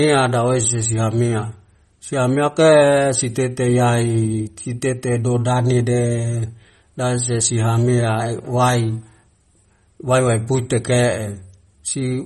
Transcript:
anea dawei sisi hamea sihameak ke sitete yai sitete dodane de dazesihame'e wai wai wai putek ke'e si